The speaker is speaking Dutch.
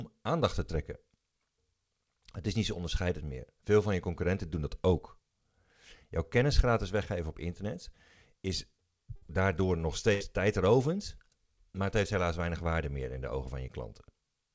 aandacht te trekken. Het is niet zo onderscheidend meer. Veel van je concurrenten doen dat ook. Jouw kennis gratis weggeven op internet is daardoor nog steeds tijdrovend, maar het heeft helaas weinig waarde meer in de ogen van je klanten.